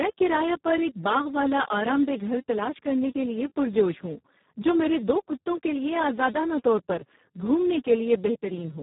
میں کرایہ پر ایک باغ والا آرام دہ گھر تلاش کرنے کے لیے پرجوش ہوں، جو میرے دو کتوں کے آزادانہ طور پر گھومنے کے لیے بہترین ہو۔